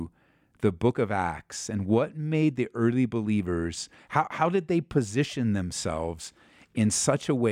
the book of Acts and what made the early believers, how, how did they position themselves in such a way